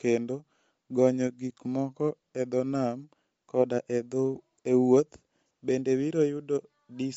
kendo gonyo gik moko e dho nam koda e wuoth, bende biro yudo